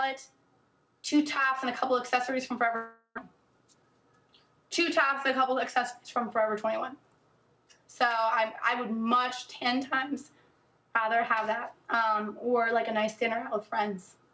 palette, two tops and a couple accessories from Forever Two tops and a couple accessories from Forever 21. So I, I would much 10 times rather have that um, or like a nice dinner out with friends.